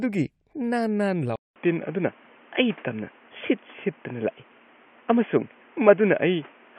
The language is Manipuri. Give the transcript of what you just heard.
ꯃꯗꯨꯒꯤ ꯅꯥꯟ ꯅꯥꯟ ꯂꯥꯎꯕ ꯇꯤꯟ ꯑꯗꯨꯅ ꯑꯩ ꯇꯝꯅ ꯁꯤꯠ-ꯁꯤꯠꯇꯨꯅ ꯂꯥꯛꯏ ꯑꯃꯁꯨꯡ ꯃꯗꯨꯅ ꯑꯩ